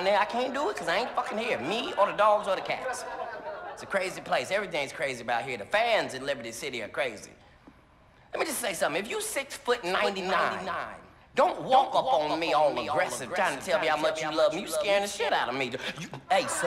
there? I can't do it because I ain't fucking here. Me or the dogs or the cats a crazy place. Everything's crazy about here. The fans in Liberty City are crazy. Let me just say something. If you six foot 99, don't walk up on me all aggressive trying to tell me how much you love me. You scaring the shit out of me. You, hey, son.